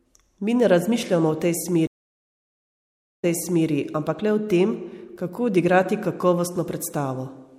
Mi ne razmišljamo v tej smeri, ampak le o tem, kako odigrati kakovostno predstavo.